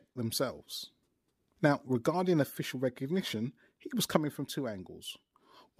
themselves. Now, regarding official recognition, he was coming from two angles.